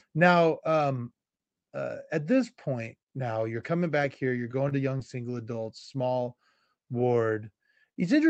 now, um, uh, at this point, now you're coming back here. You're going to young single adults, small ward. It's